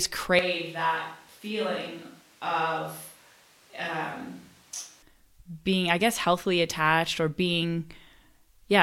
craved that feeling of um, being, I guess, healthily attached or being, yeah,